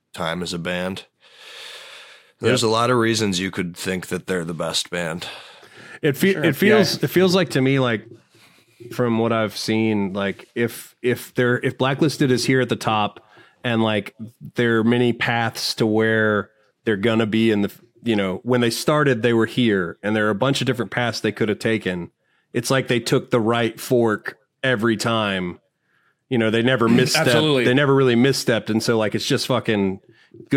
time as a band. There's a lot of reasons you could think that they're the best band. It, fe- sure. it feels yeah. it feels like to me like from what I've seen, like if if they're if blacklisted is here at the top and like there are many paths to where they're gonna be in the you know, when they started they were here and there are a bunch of different paths they could have taken. It's like they took the right fork every time. You know, they never misstepped. Absolutely. They never really misstepped. And so like it's just fucking